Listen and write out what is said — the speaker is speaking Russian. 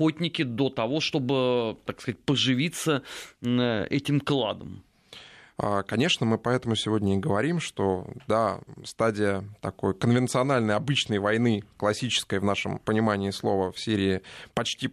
охотники до того, чтобы, так сказать, поживиться э, этим кладом. А, конечно, мы поэтому сегодня и говорим, что да, стадия такой конвенциональной, обычной войны, классической в нашем понимании слова, в Сирии почти